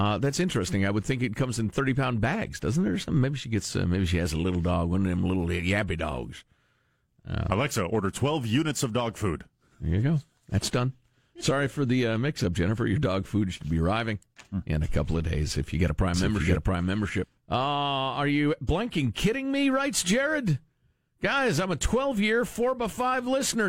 Uh, that's interesting. I would think it comes in 30 pound bags, doesn't it? Or something? Maybe she gets, uh, maybe she has a little dog, one of them little yappy dogs. Uh, Alexa, order 12 units of dog food. There you go. That's done. Sorry for the uh, mix up, Jennifer. Your dog food should be arriving in a couple of days if you get a Prime membership. Uh, are you blanking kidding me? Writes Jared. Guys, I'm a 12 year 4x5 listener,